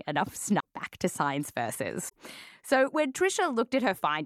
enough snark Back to Science Versus. So, when Tricia looked at her findings,